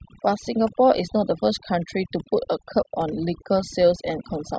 but Singapore is not the first country to put A curb on liquor sales and